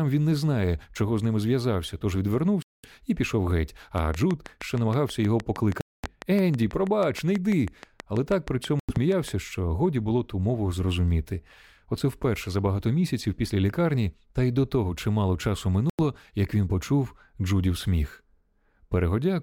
він не знає, чого з ними зв'язався, тож відвернувся і пішов геть. А Джуд ще намагався його покликати Енді, пробач, не йди. Але так при цьому сміявся, що годі було ту мову зрозуміти. Оце вперше за багато місяців після лікарні, та й до того чимало часу минуло, як він почув Джудів сміх. Перегодя,